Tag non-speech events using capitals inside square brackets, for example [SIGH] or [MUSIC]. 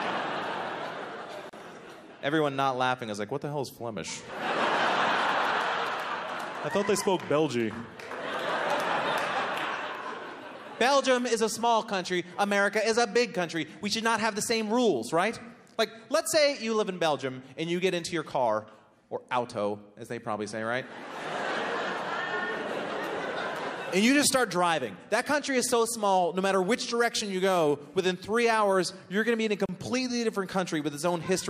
Everyone not laughing is like, what the hell is Flemish? I thought they spoke Belgian. Belgium is a small country, America is a big country. We should not have the same rules, right? Like, let's say you live in Belgium and you get into your car, or auto, as they probably say, right? [LAUGHS] and you just start driving. That country is so small, no matter which direction you go, within three hours, you're gonna be in a completely different country with its own history